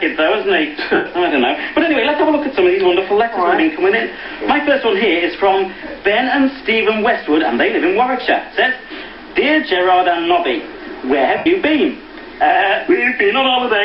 though, hasn't he? I don't know. But anyway, let's have a look at some of these wonderful letters that have been coming in. My first one here is from Ben and Stephen Westwood. Westwood and they live in Warwickshire. says, Dear Gerard and Nobby, where you been? Uh, we've been on holiday